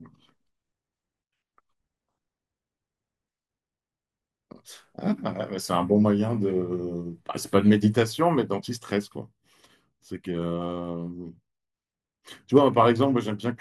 Ah, ah, bah, c'est un bon moyen de. bah, c'est pas de méditation, mais d'anti-stress, quoi. C'est que, euh, tu vois, par exemple, moi, j'aime bien